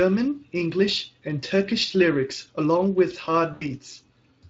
German, English, and Turkish lyrics along with hard beats.